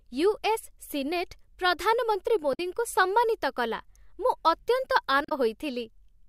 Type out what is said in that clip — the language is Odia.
ୟୁ.ଏସ୍. ସିନେଟ୍ ପ୍ରଧାନମନ୍ତ୍ରୀ ମୋଦିଙ୍କୁ ସମ୍ମାନିତ କଲା, ମୁଁ ଅତ୍ୟନ୍ତ ହୋଇଥିଲି।